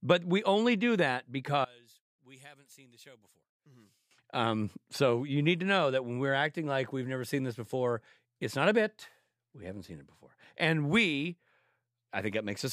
But we only do that because we haven't seen the show before. Mm-hmm. Um, so you need to know that when we're acting like we've never seen this before, it's not a bit. We haven't seen it before. And we, I think that makes us